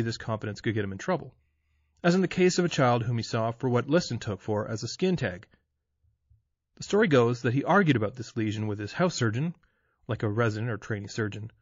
this confidence could get him in trouble as in the case of a child whom he saw for what Liston took for as a skin tag. The story goes that he argued about this lesion with his house surgeon, like a resident or trainee surgeon.